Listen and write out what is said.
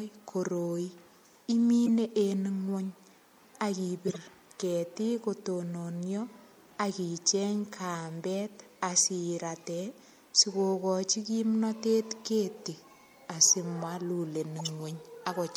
koroi. Imine ingwony ak ipir ketiik ko tononio ak icheng kambet asirate sigogachi kimnotet keti asimalul en ingwony ak